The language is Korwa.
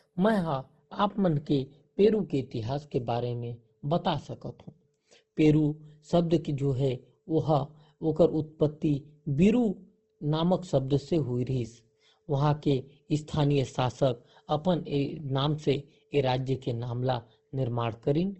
पेरू के ऐतिहासिक महत्ता के बारे म जानकारी। पेरू म पन्द्रह हजार बछर पहिली ले लोगन मन राहत हे। पेरू म कई सभ्यता विकसित होइस जइसे Chavin, Moche, Nazca, Wari, Chimu,